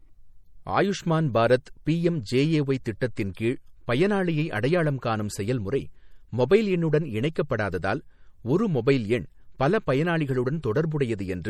Ayushman Bharat PM JAY திட்டத்தின் கீழ் பயனாளியை அடையாளம் காணும் செயல்முறை மொபைல் எண்ணுடன் இணைக்கப்படாததால் ஒரு மொபைல் எண் பல பயனாளிகளுடன் தொடர்புடையது என்று